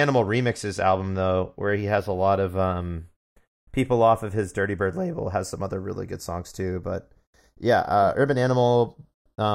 Animal remixes album, though, where he has a lot of um, people off of his Dirty Bird label, has some other really good songs too. But yeah, uh, Urban Animal